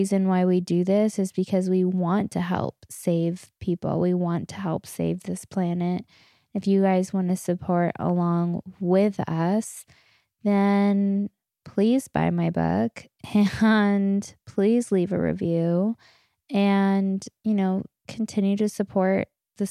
reason why we do this is because we want to help save people. We want to help save this planet. If you guys want to support along with us, then please buy my book and please leave a review and, you know, continue to support this